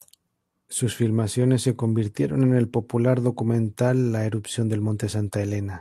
Sus filmaciones se convirtieron en el popular documental "La erupción del monte Santa Helena".